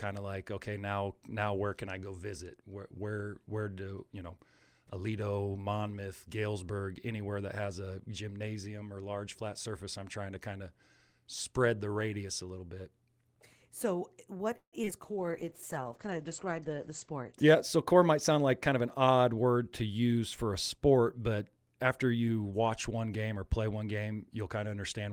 kind of like okay, now now where can I go visit? Where where where do you know? Aledo, Monmouth, Galesburg, anywhere that has a gymnasium or large flat surface, I'm trying to kind of spread the radius a little bit. So, what is core itself? Kind of describe the the sport. Yeah, so core might sound like kind of an odd word to use for a sport, but after you watch one game or play one game, you'll kind of understand